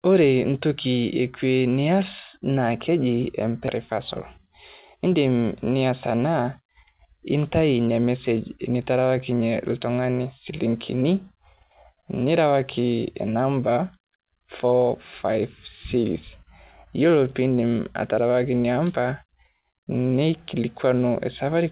Ore entoki e kue nias naa keji mpesa reversal. Indim nias ena nintayu ina message niterewakinye ltung'ani siling'ini nirewaki inamba [s] four-five-six, iyiolo piindip aterewaki namba nikilikuanu safaricom